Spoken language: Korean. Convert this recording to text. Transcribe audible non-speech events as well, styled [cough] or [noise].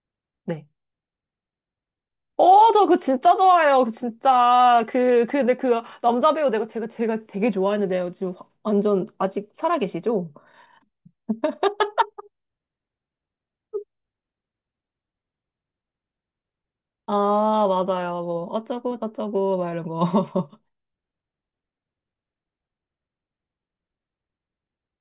네. 어, 저 그거 진짜 좋아해요. 그 진짜. 그, 그, 근데 그 남자 배우 내가 제가, 제가 되게 좋아하는데요. 지금 확- 완전 아직 살아계시죠? 아, 맞아요. 뭐, 어쩌고 저쩌고, 막 이런 거. [laughs]